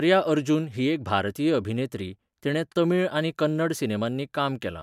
अर्जुन ही एक भारतीय अभिनेत्री, तिणें तमिळ आनी कन्नड सिनेमांनी काम केलां.